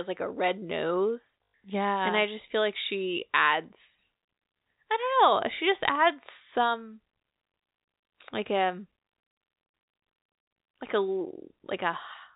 like a red nose. Yeah. And I just feel like she adds I don't know, she just adds some um, like a like a like a